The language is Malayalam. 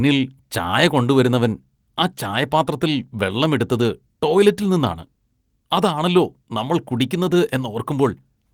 ചായ കൊണ്ടുവരുന്നവന്‍ ആ ചായപാത്രത്തില്‍ വെള്ളം എടുത്തത് ടോയ്‌ലെറ്റില്‍ നിന്നാണ്, അതാണല്ലോ നമ്മള്‍ കുടിക്കുന്നത് എന്നോര്‍ക്കുമ്പോള്‍